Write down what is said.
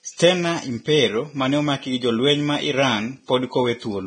Stena Impero mane omaki gi jolweny ma iran podi kowee thuolo.